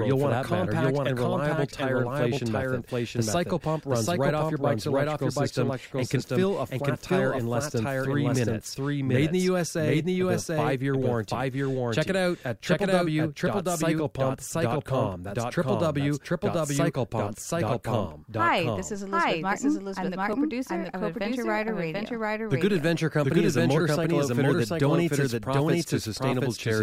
road for that matter, you'll want a compact and reliable tire inflation method. The Cycle Pump runs right off your bike's electrical system and can fill a flat tire in less than three minutes. Made in the USA and with a five year warranty. Check it out at www.cyclepump.com. That's www.cyclepump.com. Hi, this is Elizabeth Martin. I'm the co producer of Adventure Rider Radio. The Good Adventure Company is a motorcycle outfitter that donates its profits to sustainable charities.